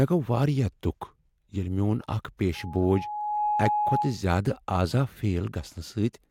گوٚو واریاہ دکھ ییٚلہ میون اکھ پیشہ بوج اکہ کھۄتہٕ زیادٕ اعضاء فیل گژھنہٕ سۭتۍ